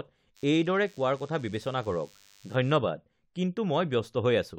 সময়ত এইদৰে কোৱাৰ কথা বিবেচনা কৰক, ""ধন্যবাদ, কিন্তু মই ব্যস্ত হৈ আছোঁ!"""